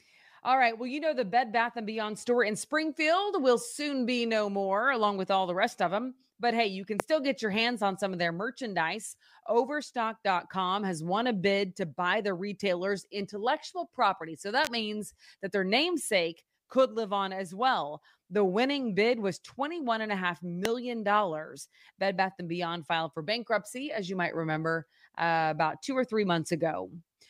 All right. Well, you know, the Bed Bath and Beyond store in Springfield will soon be no more, along with all the rest of them. But hey, you can still get your hands on some of their merchandise. Overstock.com has won a bid to buy the retailer's intellectual property. So that means that their namesake could live on as well. The winning bid was $21.5 million. Bed Bath & Beyond filed for bankruptcy, as you might remember, uh, about two or three months ago.